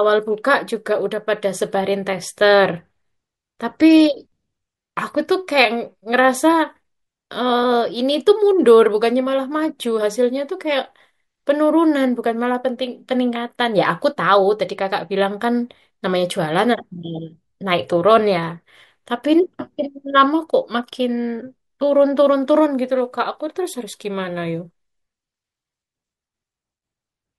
buka juga udah pada sebarin tester. Tapi aku tuh kayak ngerasa eh ini tuh mundur, bukannya malah maju. Hasilnya tuh kayak penurunan, bukan malah penting peningkatan. Ya aku tahu tadi kakak bilang kan namanya jualan ada naik turun ya. Tapi ini makin lama kok makin turun turun turun gitu loh kak. Aku terus harus gimana yuk?